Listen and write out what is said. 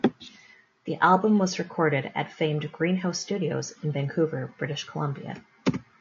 The album was recorded at famed Greenhouse Studios in Vancouver, British Columbia.